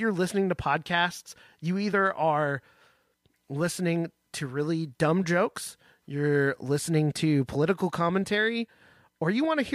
you're listening to podcasts, you either are listening to really dumb jokes, you're listening to political commentary, or you want to